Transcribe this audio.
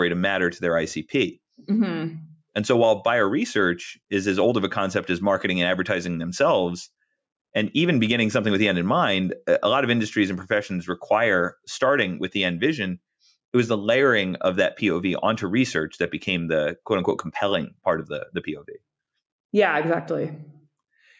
to matter to their ICP. Mm-hmm. And so while buyer research is as old of a concept as marketing and advertising themselves, and even beginning something with the end in mind, a lot of industries and professions require starting with the end vision. It was the layering of that POV onto research that became the quote unquote compelling part of the, the POV. Yeah, exactly.